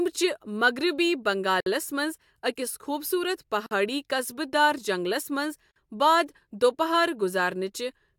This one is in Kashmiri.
كُمبٕچہِ ،مغربی بنگالس منٛز أکِس خوٗبصورت پہٲڑی قصبہٕ دار جنٛگلس منٛز بعد دوپہر گزارنچہِ